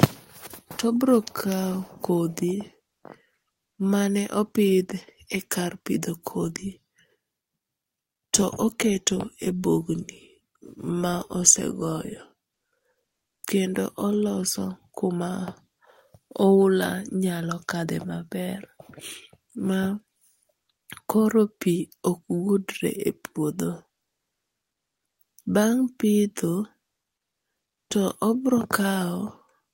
to obiro kawo kodhi mane opith e kar pitho kothi to oketo e bugni ma osegoyo kendo oloso kuma ohula nyalo kadhe maber ma koro pi ok gudre e puotho. Bang' pitho to obrokawo